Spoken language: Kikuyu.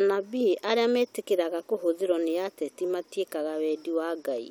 Anabii arĩa metĩkĩra kũhũthĩrwo nĩ ateti matĩikaga wendi wa Ngai